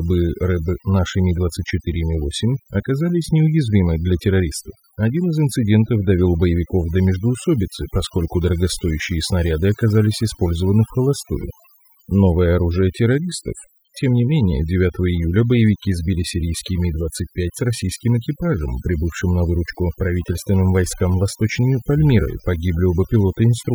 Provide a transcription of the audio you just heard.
борьбы РЭБ наши Ми-24 Ми-8 оказались неуязвимы для террористов. Один из инцидентов довел боевиков до междуусобицы, поскольку дорогостоящие снаряды оказались использованы в холостую. Новое оружие террористов. Тем не менее, 9 июля боевики сбили сирийский Ми-25 с российским экипажем, прибывшим на выручку правительственным войскам Восточной Пальмиры, погибли оба пилота-инструктора.